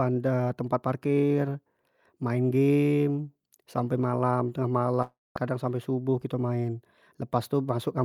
tempat parkir, main game sampe malam tengah malam kadang sampai shubuh kito main lepas tu masuk